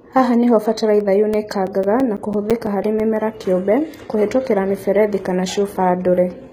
Haha nĩho bataraitha yunĩkangaga na kũhũthĩka harĩ mĩmera kĩũmbe, kũhetũkĩra mĩberethi kana cuuba ndũre